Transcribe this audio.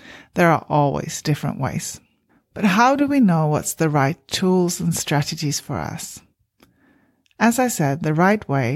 There are always different ways. But how do we know what's the right tools and strategies for us? As I said, the right way